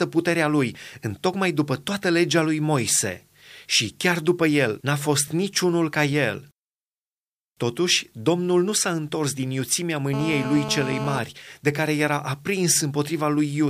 puterea lui, întocmai după toată legea lui Moise. Și chiar după el n-a fost niciunul ca el. Totuși, Domnul nu s-a întors din iuțimea mâniei lui celei mari, de care era aprins împotriva lui Iuda